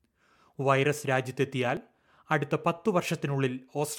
virus രാജ്യത്തെത്തിയാൽ അടുത്ത പത്തു വർഷത്തിനുള്ളിൽ